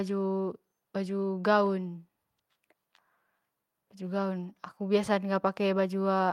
baju gaun baju gaun aku biasan ga pake baju